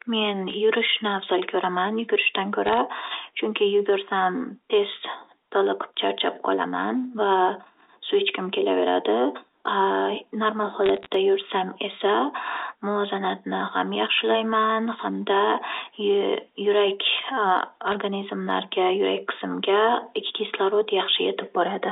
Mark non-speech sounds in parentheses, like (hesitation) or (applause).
Men yurishni afzal ko'raman yugurishdan ko'ra. Chunki yugursam tez toliqib charchab qolaman va suv ichgim kelaveradi. (hesitation) Normal holatda yursam esa muvozanatni ham yaxshilayman hamda y-yurak organizmlarga yurak qismga kislorod yaxshi yetib boradi.